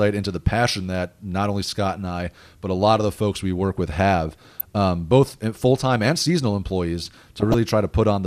into the passion that not only Scott and I, but a lot of the folks we work with have, um, both full time and seasonal employees, to really try to put on the